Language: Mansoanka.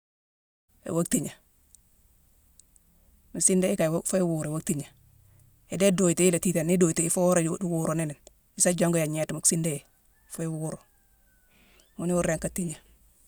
iwa thiigné. Mu siida yi kan, foo iwuuru, iwa thiigné. Idéé, iduyiti yi la tiitane, ni iduyiti foo woré-yo-iwuuru nini, isa jongu yi an gnéétima, siida yi foo iwuuru. Ghune iwa ringi ka tiigné